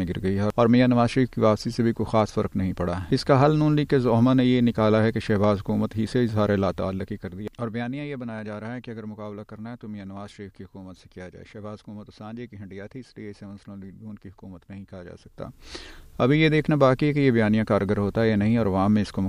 में गिर गई है और मियाँ नवाज शरीफ की वापसी से भी कोई खास फर्क नहीं पड़ा इसका हल नून लीग के जहमा ने यह निकाला है कि शहबाज हुकूमत ही से इजहार की कर दिया और बयानिया यह बनाया जा रहा है कि अगर मुकाबला करना है तो मियाँ नवाज शरीफ की हुकूमत से किया जाए शहबाज हुकूमत सांझे की हंडिया थी इसलिए इसे मुस्लिम लीग नून की हुकूमत नहीं कहा जा सकता अभी ये देखना बाकी है कि ये बयानिया कारगर होता है या नहीं और वाम में इसको